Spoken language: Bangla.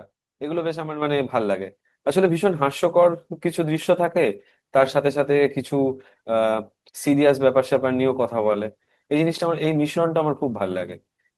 এগুলো বেশ আমার মানে ভাল লাগে আসলে ভীষণ হাস্যকর কিছু দৃশ্য থাকে তার সাথে সাথে কিছু আহ সিরিয়াস ব্যাপার স্যাপার নিয়েও কথা বলে এই জিনিসটা আমার এই মিশ্রণটা আমার খুব ভাল লাগে